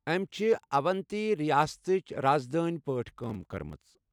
أمۍ چھِ اونتی رِیاستٕچ راز دٲنی پٲٹھی کٲم کٔرمژ۔